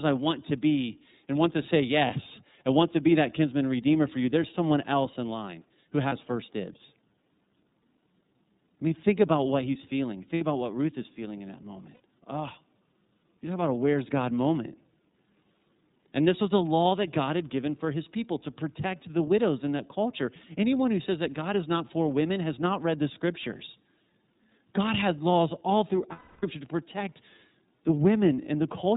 as I want to be and want to say yes and want to be that kinsman redeemer for you, there's someone else in line who has first dibs. I mean, think about what he's feeling. Think about what Ruth is feeling in that moment. Oh, ah, you talk about a where's God moment. And this was a law that God had given for his people to protect the widows in that culture. Anyone who says that God is not for women has not read the scriptures. God had laws all throughout scripture to protect the women in the